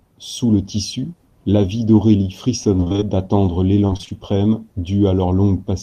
Sous le tissu, la vie d'Aurélie frissonnerait d'attendre l'élan suprême dû à leur longue passion.